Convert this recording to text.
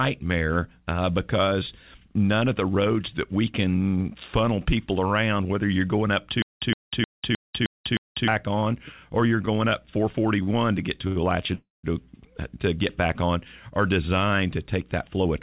nightmare uh, because none of the roads that we can funnel people around, whether you're going up back on, or you're going up 441 to get to Alachua to to get back on are designed to take that flow of